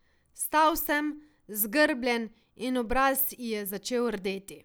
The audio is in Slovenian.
Stal sem, zgrbljen, in obraz ji je začel rdeti.